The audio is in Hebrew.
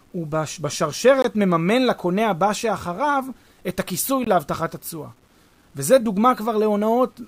הוא בשרשרת מממן לקונה הבא שאחריו את הכיסוי להבטחת התשואה. וזה דוגמה כבר להונאות